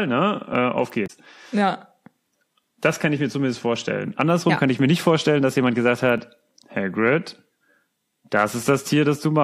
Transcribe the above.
ne? Äh, auf geht's. Ja. Das kann ich mir zumindest vorstellen. Andersrum ja. kann ich mir nicht vorstellen, dass jemand gesagt hat, Hagrid, das ist das Tier, das du